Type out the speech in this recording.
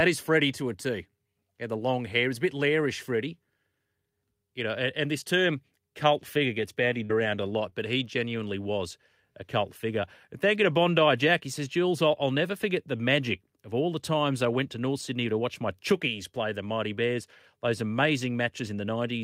That is Freddie to a T. Yeah, the long hair. is a bit lairish, Freddie. You know, and, and this term cult figure gets bandied around a lot, but he genuinely was a cult figure. Thank you to Bondi Jack. He says, Jules, I'll, I'll never forget the magic of all the times I went to North Sydney to watch my Chookies play the Mighty Bears, those amazing matches in the 90s